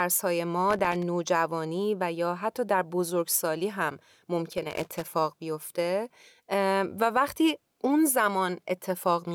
ترسهای ما در نوجوانی و یا حتی در بزرگسالی هم ممکنه اتفاق بیفته و وقتی اون زمان اتفاق